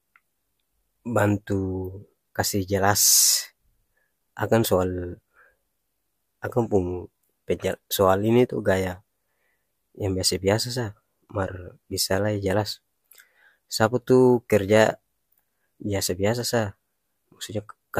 bantu kasi jelas akan soal akang pung penje soal ini tu gaya yang biasa-biasa sa mar bisa lai jelas sapu tu kerja biasa-biasa sa maksutnya